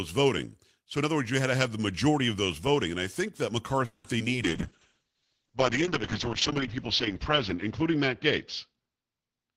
voting. So, in other words, you had to have the majority of those voting. And I think that McCarthy needed by the end of it because there were so many people saying present, including Matt Gaetz.